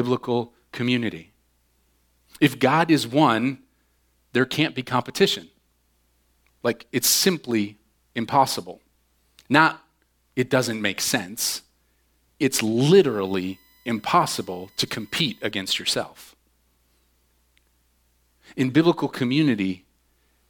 biblical community. If God is one, there can't be competition. Like, it's simply impossible. Not, it doesn't make sense. It's literally impossible to compete against yourself. In biblical community,